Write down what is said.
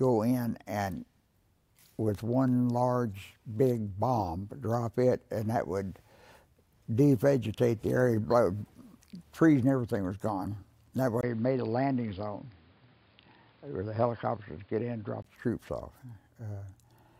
go in and with one large big bomb, drop it, and that would devegetate the area. Trees and everything was gone. That way it made a landing zone where the helicopters get in and drop the troops off. Uh,